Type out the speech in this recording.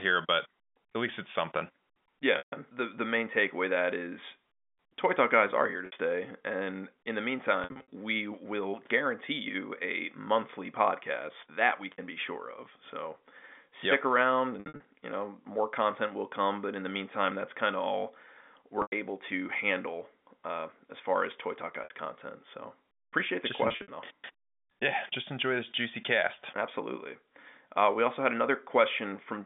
hear, but at least it's something. Yeah, man. The the main takeaway that is Toy Talk guys are here to stay, and in the meantime, we will guarantee you a monthly podcast that we can be sure of. So stick yep. around, and you know more content will come. But in the meantime, that's kind of all we're able to handle uh, as far as Toy Talk Guys content. So appreciate the just question, en- though. Yeah, just enjoy this juicy cast. Absolutely. Uh, we also had another question from